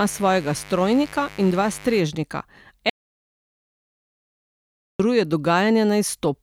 svojega strojnika in dva strežnika, nadzoruje dogajanje na izstopu.